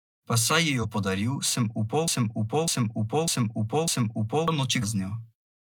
Pa saj ji podaril, sem upal, celo noč z njo.